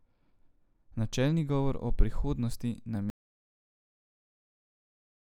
Načelni govor o prihodnosti, namesto